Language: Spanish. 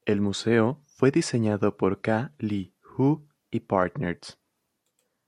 El museo fue diseñado por Kha Le-Huu y Partners.